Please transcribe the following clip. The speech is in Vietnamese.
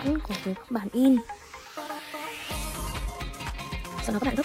sẵn của cái bản in sau đó các bạn gấp